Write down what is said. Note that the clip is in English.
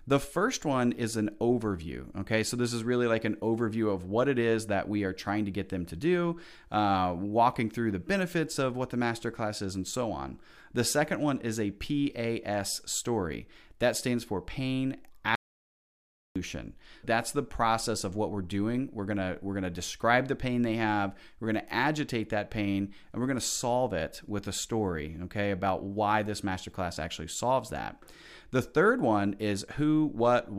The first one is an overview. Okay, so this is really like an overview of what it is that we are trying to get them to do, uh, walking through the benefits of what the masterclass is, and so on. The second one is a PAS story. That stands for pain, solution that's the process of what we're doing we're going to we're going to describe the pain they have we're going to agitate that pain and we're going to solve it with a story okay about why this masterclass actually solves that the third one is who what